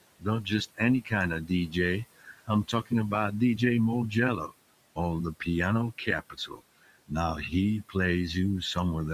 Not just any kind of DJ. I'm talking about DJ Mojelo on the piano Kapital. Now he plays you some of